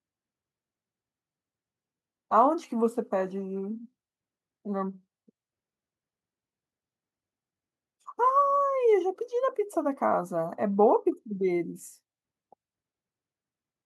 Aonde que você pede? Ai, eu já pedi na pizza da casa. É boa a pizza deles.